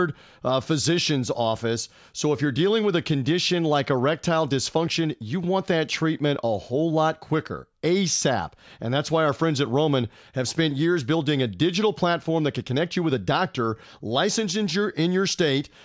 uh, physician's office. So if you're dealing with a condition like erectile dysfunction, you want that treatment a whole lot quicker. ASAP. And that's why our friends at Roman have spent years building a digital platform that can connect you with a doctor licensed in your, in your state